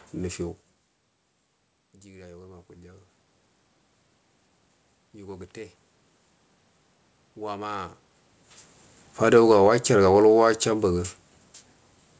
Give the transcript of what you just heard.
nufiu di ayan ganma akulyaga yugo gutte wama’a fadanga wacharga wal wuwacha mbaga